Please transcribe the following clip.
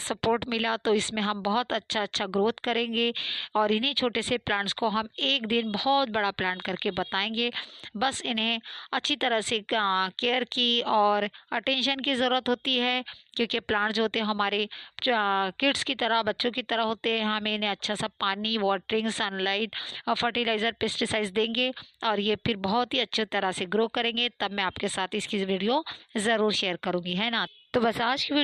support मिला तो इसमें हम बहुत अच्छा अच्छा ग्रोथ करेंगे और इन्हीं छोटे से प्लांट्स को हम एक दिन बहुत बड़ा प्लांट करके बताएंगे बस इन्हें अच्छी तरह से केयर की और अटेंशन की ज़रूरत होती है क्योंकि प्लांट्स होते हैं हमारे किड्स की तरह बच्चों की तरह होते हैं हमें इन्हें अच्छा सा पानी वाटरिंग सनलाइट और फर्टिलाइज़र पेस्टिसाइड देंगे और ये फिर बहुत ही अच्छी तरह से ग्रो करेंगे तब मैं आपके साथ इसकी वीडियो ज़रूर शेयर करूँगी है ना तो बस आज की